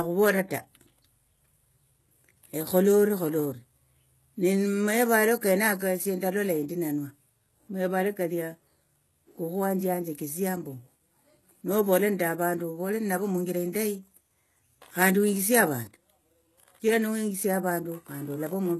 nakhuvoliratsa kholori kholori nimumevalo kenaka esie ndalola endi nanwa mevalo kalia kukhu wanje yanjethesia mbu novola nende avandu ovole navo munjira indayi khandi winjisie avandu shichira niwinjisia avandu khandi olava omundu